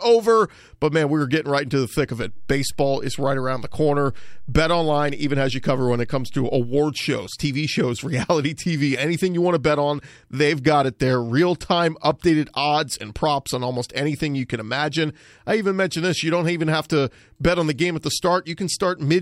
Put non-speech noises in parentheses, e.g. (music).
over, but man, we're getting right into the thick of it. Baseball is right around the corner. Bet Online even has you covered when it comes to award shows, TV shows, (laughs) reality TV, anything you want to bet on, they've got it there. Real time updated odds and props on almost anything you can imagine. I even mentioned this you don't even have to bet on the game at the start, you can start mid